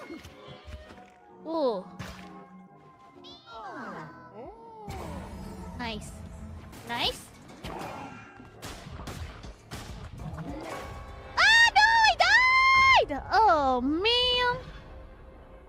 oh. Nice. Nice. died? Oh, man.